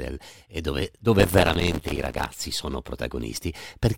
del, e dove, dove, veramente i ragazzi sono protagonisti. Per